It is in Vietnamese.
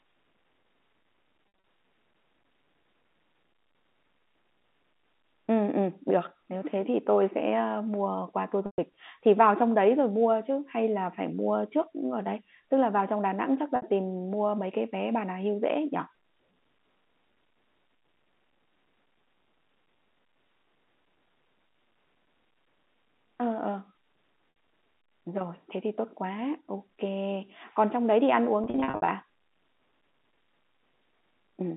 Ừ, ừ, được. Nếu thế thì tôi sẽ ờ, mua qua tour lịch. Thì vào trong đấy rồi mua chứ hay là phải mua trước ở đây? Tức là vào trong Đà Nẵng chắc là tìm mua mấy cái vé Bà Nà Hưu dễ nhỉ? Ờ, ờ. Rồi, thế thì tốt quá. Ok. Còn trong đấy thì ăn uống thế nào bà? Ừ.